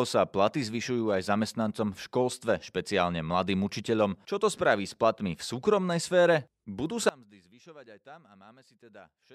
sa platy zvyšujú aj zamestnancom v školstve, špeciálne mladým učiteľom. Čo to spraví s platmi v súkromnej sfére? Budú sa